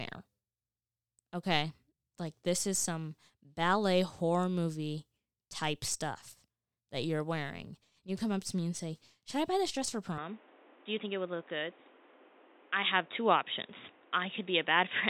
Okay like this is some ballet horror movie type stuff that you're wearing. You come up to me and say, Should I buy this dress for prom? Do you think it would look good? I have two options. I could be a bad